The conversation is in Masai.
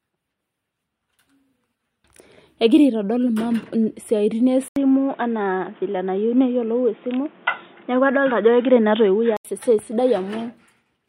egira aitodol ntokiting esimu enaa enayieu neyiolou esimu ,neeku adolita ajo kegira ana toiwoi aas esiai sidai amu